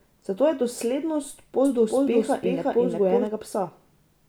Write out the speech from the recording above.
Zato je doslednost pot do uspeha in lepo vzgojenega psa.